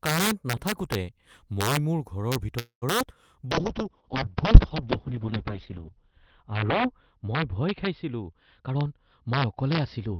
Current নাথাকোতে মই মোৰ ঘৰৰ ভিতৰত বহুতো অদ্ভুত শব্দ শুনিবলৈ পাইছিলোঁ আৰু মই ভয় খাইছিলোঁ কাৰণ মই অকলে আছিলোঁ।